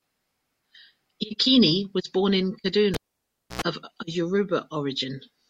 Yekini was born in Kaduna, of Yoruba origin.